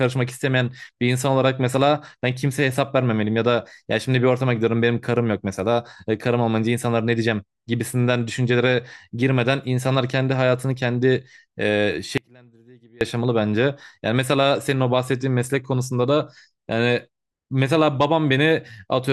karışmak istemeyen bir insan olarak mesela ben kimseye hesap vermemeliyim ya da ya şimdi bir ortama gidiyorum benim karım yok mesela. E, karım olmayınca insanlar ne diyeceğim gibisinden düşüncelere girmeden insanlar kendi hayatını kendi e, yaşamalı bence. Yani mesela senin o bahsettiğin meslek konusunda da yani mesela babam beni